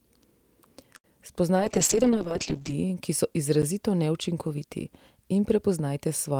Spoznajte sedem navad ljudi, ki so izrazito neučinkoviti, in prepoznajte svoje